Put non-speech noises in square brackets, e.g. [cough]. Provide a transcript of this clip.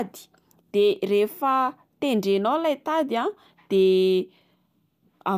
tady de rehefa tendrenao ilay tady a de [hesitation]